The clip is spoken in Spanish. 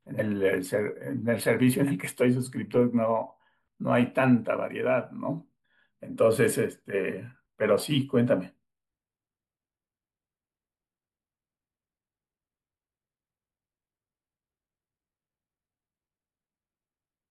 en el, el ser- en el servicio en el que estoy suscrito no, no hay tanta variedad, ¿no? Entonces, este, pero sí, cuéntame.